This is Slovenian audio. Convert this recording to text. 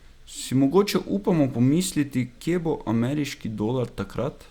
Si mogoče upamo pomisliti, kje bo ameriški dolar takrat?